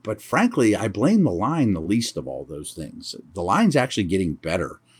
but frankly, I blame the line the least of all those things. The line's actually getting better.